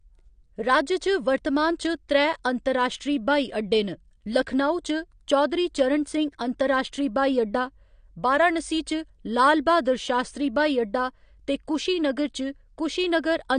राज्य च वर्तमान च त्रैऽ अंतरराश्ट्री ब्हाई अड्डे न, लखनऊ च चौधरी चरण सिंह अंतरराश्ट्री ब्हाई अड्डा, वाराणसी च लाल ब्हादर शास्तरी ब्हाई अड्डा ते कुशीनगर च कुशीनगर